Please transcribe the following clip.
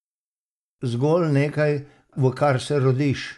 Zgolj nekaj, v kar se rodiš?